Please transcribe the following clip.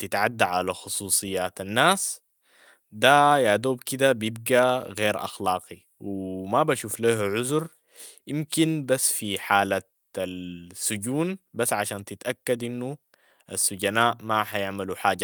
تتعدى على خصوصيات الناس، ده يا دوب كده بيبقى غير أخلاقي و ما بشوف ليهو عذر، يمكن بس في حالة السجون بس عشان تتأكد انو السجناء ما حيعملوا حاجة